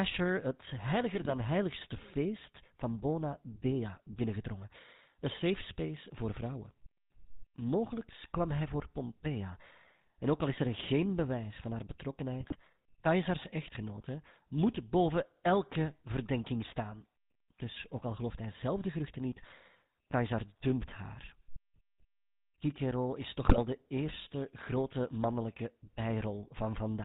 het heiliger dan heiligste feest van Bona Dea binnengedrongen. Een safe space voor vrouwen. Mogelijks kwam hij voor Pompeia. En ook al is er geen bewijs van haar betrokkenheid, Keizers echtgenote moet boven elke verdenking staan. Dus ook al gelooft hij zelf de geruchten niet, Caesar dumpt haar. Kikero is toch wel de eerste grote mannelijke bijrol van vandaag.